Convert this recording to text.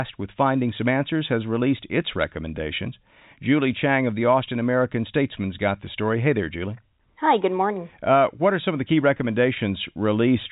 with finding some answers has released its recommendations. Julie Chang of the Austin American Statesman's got the story. Hey there, Julie. Hi, good morning. Uh, what are some of the key recommendations released